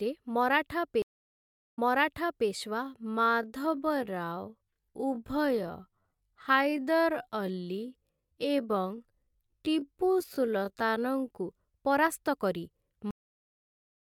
ମରାଠା ପେଶୱା ମାଧବରାଓ ଉଭୟ ହାଇଦର ଅଲ୍ଲୀ ଏବଂ ଟିପୁ ସୁଲତାନଙ୍କୁ ପରାସ୍ତ କରି